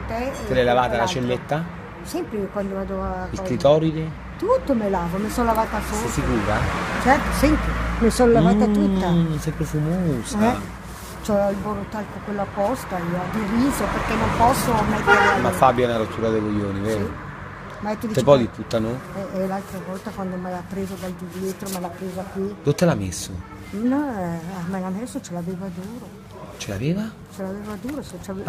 te. Te l'hai lavata la celletta? Sempre io quando vado a... Il clitoride? Tutto me lavo, mi sono lavata tutta. Sei sicura? Certo, senti, mi sono lavata mm, tutta. Sei profumosa. Eh? ho il borotalco quella apposta io ho deriso perché non posso mettere... Ma Fabio è una rottura dei coglioni, vero? Sì. Ma tu dici, poi di tutta no? E, e l'altra volta quando me l'ha preso dal di dietro, me l'ha presa qui. Dove te l'ha messo? No, eh, me l'ha messo, ce l'aveva duro. Ce l'aveva? Ce l'aveva duro, se ce l'aveva.